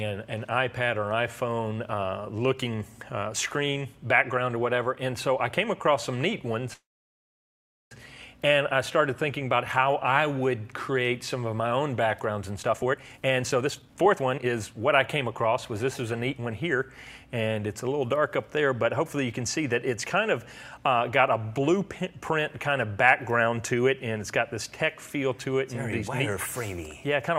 an, an iPad or an iPhone uh, looking uh, screen, background, or whatever. And so I came across some neat ones and I started thinking about how I would create some of my own backgrounds and stuff for it. And so this fourth one is what I came across was this is a neat one here and it's a little dark up there, but hopefully you can see that it's kind of uh, got a blueprint kind of background to it, and it's got this tech feel to it. It's and very wireframey. Yeah, kind